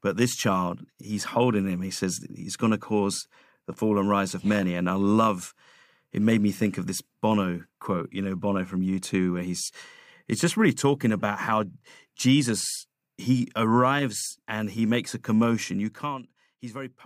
but this child, he's holding him. He says he's going to cause the fall and rise of many. And I love it made me think of this Bono quote, you know, Bono from U2, where he's it's just really talking about how Jesus he arrives and he makes a commotion. You can't he's very